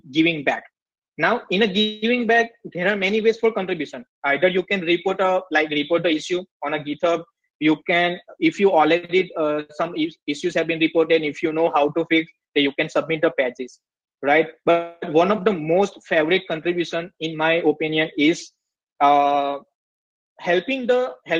giving back now in a giving back there are many ways for contribution either you can report a like report the issue on a github you can if you already uh, some issues have been reported if you know how to fix then you can submit the patches right but one of the most favorite contribution in my opinion is uh, helping the